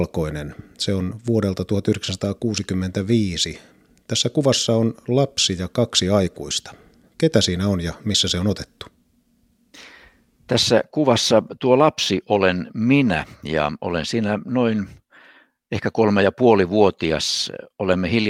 Se on vuodelta 1965. Tässä kuvassa on lapsi ja kaksi aikuista. Ketä siinä on ja missä se on otettu? Tässä kuvassa tuo lapsi olen minä ja olen siinä noin ehkä kolme ja puoli vuotias. Olemme